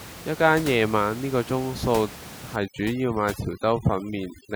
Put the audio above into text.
一間夜晚呢個鐘數係主要賣潮州粉麵,另